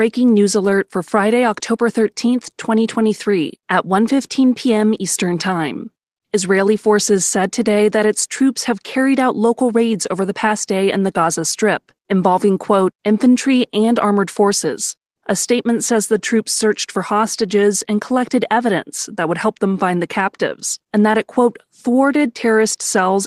breaking news alert for Friday, October 13th, 2023, at 1:15 p.m. Eastern Time. Israeli forces said today that its troops have carried out local raids over the past day in the Gaza Strip, involving quote infantry and armored forces. A statement says the troops searched for hostages and collected evidence that would help them find the captives, and that it quote thwarted terrorist cells